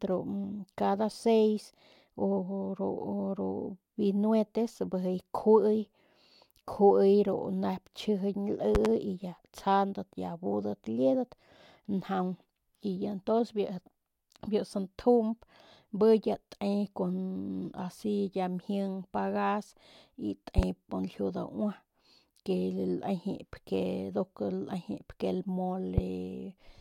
kada 6 o o ru binuetes bijiy kjuiy ru nep chjijiñ lii ya tsjandat y budat liedat njaung y ya tuns biu santjump bi ya te kun asi kun mjing pagas y tep kun lju daua ke lejep ke lejep ke lmole